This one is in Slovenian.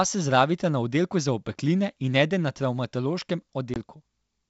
se zdravita na oddelku za opekline in eden na travmatološkem oddelku.